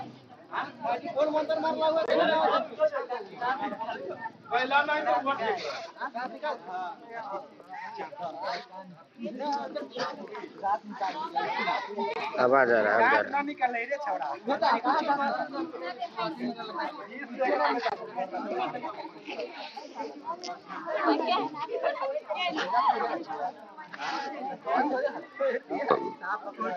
पहला मंत्र मार लागला पहिला आ रहा है